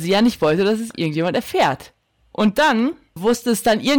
sie ja nicht wollte, dass es irgendjemand erfährt. Und dann wusste es dann